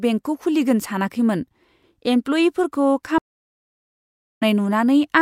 बेंकखौ खुलिगोन सानाखैमोन। एमप्ल'इयिफोरखौ खामानि मावनाय नुनानै